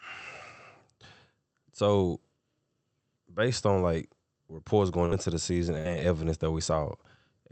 So, based on like reports going into the season and evidence that we saw,